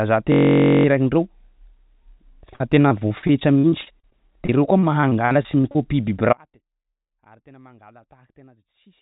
zaza aterakindreo fa tena vofetsa mintsy de reo koa micopie bibraty